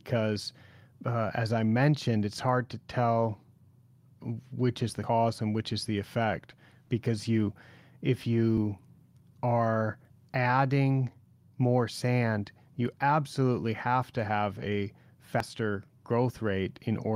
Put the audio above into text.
because, uh, as I mentioned, it's hard to tell which is the cause and which is the effect because you, if you are adding more sand, you absolutely have to have a faster growth rate in